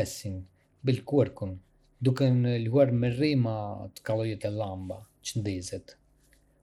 mbyll qarkun, duke lejuar që rryma të kalojë te llamba, që ndizet.